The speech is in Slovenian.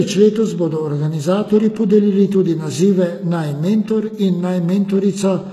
letos bodo organizatorji podelili tudi nazive Naj mentor in Naj mentorica